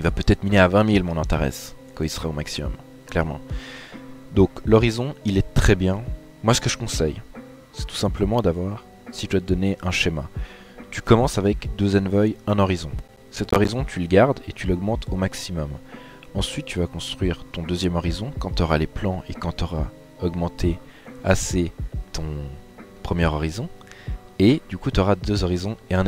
va peut-être miner à 20 000, mon Antares, quand il sera au maximum. Clairement. Donc, l'horizon, il est très bien. Moi, ce que je conseille, c'est tout simplement d'avoir, si je dois te donner un schéma, tu commences avec deux envoys, un horizon. Cet horizon, tu le gardes et tu l'augmentes au maximum. Ensuite, tu vas construire ton deuxième horizon quand tu auras les plans et quand tu auras augmenté assez ton premier horizon. Et du coup, tu auras deux horizons et un